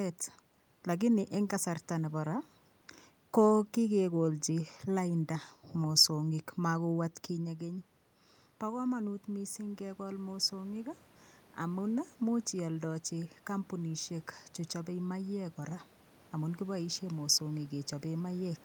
lakini eng' kasarta nebo raa kokikekolchi landa mosongik makouu atkinye keny bo komonut mising' kekol mosongik amun much ioldoji kampunishek chechobei maiywek kora amun koboishen mosongik kechobee maiywek